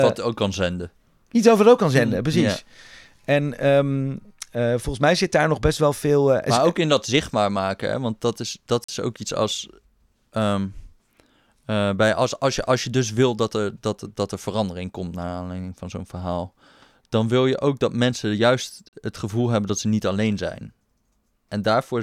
wat ook kan zenden. Iets over ook kan zenden, mm, precies. En ehm, eh, volgens mij zit daar nog best wel veel... maar ook in dat zichtbaar maken, hè? want dat is, dat is ook iets als... Ehm, bij als, als, je, als je dus wil dat er, dat, dat er verandering komt naar aanleiding van zo'n verhaal, dan wil je ook dat mensen juist het gevoel hebben dat ze niet alleen zijn. En daarvoor